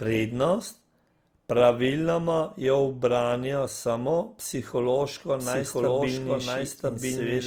prednost, praviloma jo ubranijo samo psihološko najstabilnejši in seveda